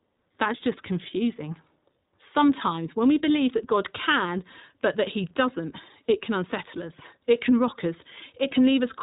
That's just confusing. Sometimes, when we believe that God can, but that He doesn't, it can unsettle us, it can rock us, it can leave us